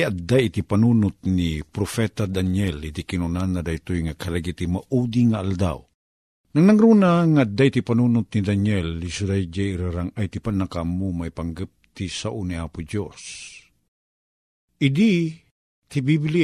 adda iti panunot ni Profeta Daniel iti kinunana na daytoy nga kalag iti maudi aldaw nang nangruna nga day ti panunot ni Daniel, isuray jay irarang ay ti panakamu may panggapti sa uni Apo Diyos. Idi ti Biblia,